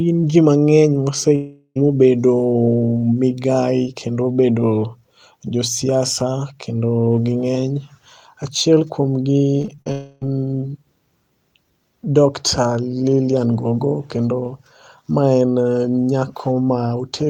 gin jii mang'eny moseidho mobedo, migai kendo obedo josiasa, kendo ging'eny. Achiel kuomgi Dr Lilian Gogo kendo ma en nyako ma otegno